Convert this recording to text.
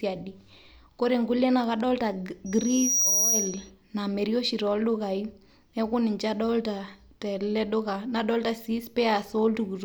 siadi. Kore nkukie na kadolta grease o oil namiri oshi toldukai. Neeku ninche adolta tele duka. Nadolta si spares oltukutuki.